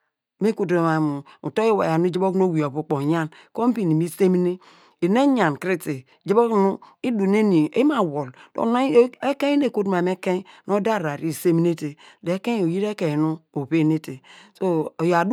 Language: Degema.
oja bo tubo nu owei ovu kpeyi oyan kompini mi simine dor eni eyan krese ija ubo ukunu idu neni ima wol dor ekein nu ekotu mam mu ekein nu ode ahrar yor iseminete do ekein yor oyite ekein nu ovenete oyor adu